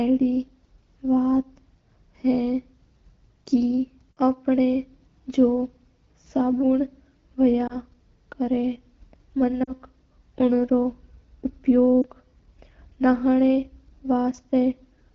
अपना जो साबुन हुया करा वो अपना बहुत काम आया